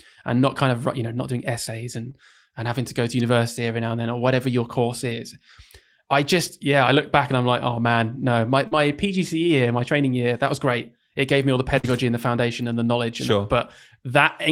and not kind of you know not doing essays and and having to go to university every now and then or whatever your course is. I just, yeah, I look back and I'm like, oh man, no, my, my PGCE year, my training year, that was great. It gave me all the pedagogy and the foundation and the knowledge. And, sure. But that